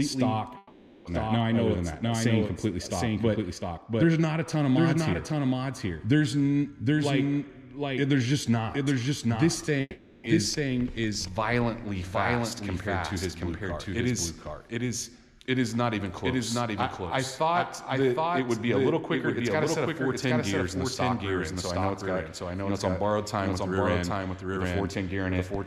completely stock than that. Now I know it's saying completely stock, but there's not a ton of mods here. There's n- like, eh, there's just not. This thing is violently fast compared to his blue car. It is it is not even close. I, I thought that it would be a little quicker. It's got a set of 410 gears in the stock rear end. So I know it's got, you know, it's on borrowed time with the rear end with a 410 gear in it.